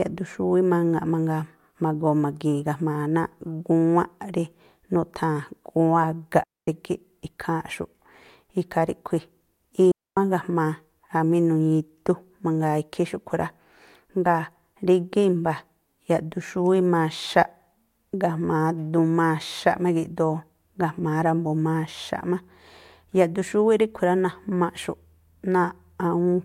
yaꞌduun xúwíꞌ maŋa̱ꞌ mangaa, ma̱goo ma̱gi̱i̱n ga̱jma̱a náa̱ꞌ gúwánꞌ rí nutha̱an gúwánꞌ ga̱ꞌ rígíꞌ ikháa̱nꞌxu̱ꞌ. Ikhaa ríꞌkhui̱ iwán ga̱jma̱a, jamí nu̱ñi̱i idú mangaa ikhí xúꞌkhui̱ rá. Jngáa̱ rígá i̱mba̱, yaꞌduxúwíꞌ maxaꞌ ga̱jma̱a duun maxaꞌ má igi̱ꞌdoo ga̱jma̱a ra̱mbu̱ maxaꞌ má. Yaꞌduxúwíꞌ ríꞌkhui̱ rá najmaꞌxu̱ꞌ náa̱ꞌ awúún